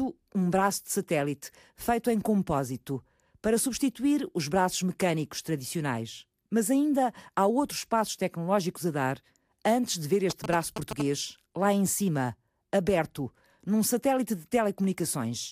um braço de satélite feito em compósito para substituir os braços mecânicos tradicionais. Mas ainda há outros passos tecnológicos a dar antes de ver este braço português lá em cima, aberto, num satélite de telecomunicações.